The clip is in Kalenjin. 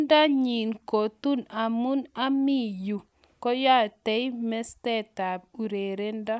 nyi kotun amii yu keyatei mastap urerendo